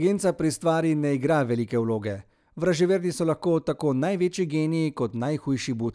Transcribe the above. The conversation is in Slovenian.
Inteligenca pri stvari ne igra velike vloge, vraževerni so lahko tako največji geniji kot najhujši